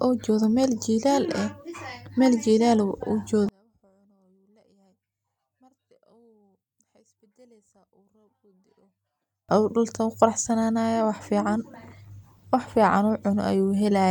oo jogo meel jilal eh meel jilal ayu joga wax u cuno ayu laayahay marku waxaa isbadaleysa marku u rob dao dulka wu qurux sananaya wax fican u cuno ayu helaya